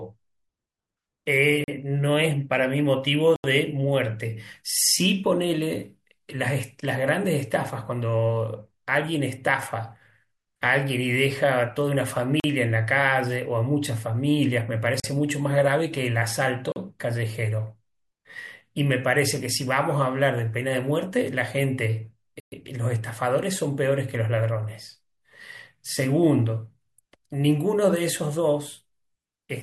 eh, no es para mí motivo de muerte. Sí ponele las, est- las grandes estafas, cuando alguien estafa a alguien y deja a toda una familia en la calle o a muchas familias, me parece mucho más grave que el asalto callejero. Y me parece que si vamos a hablar de pena de muerte, la gente, eh, los estafadores son peores que los ladrones. Segundo, ninguno de esos dos